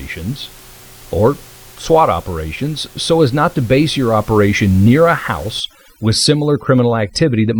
operations or SWAT operations so as not to base your operation near a house with similar criminal activity that